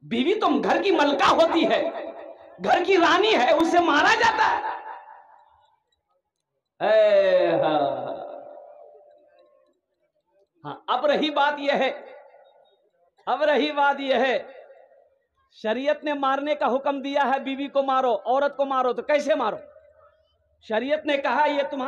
बीवी तो घर की मलका होती है घर की रानी है उसे मारा जाता है हाँ हा, अब रही बात यह है अब रही बात यह है शरीयत ने मारने का हुक्म दिया है बीवी को मारो औरत को मारो तो कैसे मारो शरीयत ने कहा ये तुम्हारी